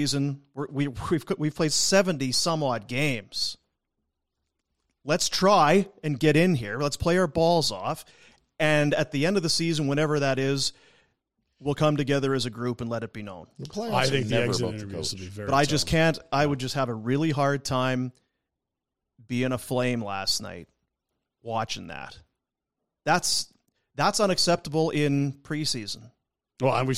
season. We're, we, we have we've played seventy some odd games. Let's try and get in here. Let's play our balls off, and at the end of the season, whenever that is, we'll come together as a group and let it be known. I think the exit interviews will be very. But I just can't. I would just have a really hard time being a flame last night watching that. That's that's unacceptable in preseason. Well, and we've